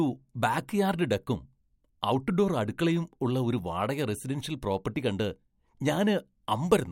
Back yard ഡെക്കും ,outdoor അടുക്കളയും ഉള്ള ഒരു വാടക റെസിഡൻഷ്യൽ പ്രോപ്പട്ടി കണ്ട് ഞാന് അമ്പരന്നു.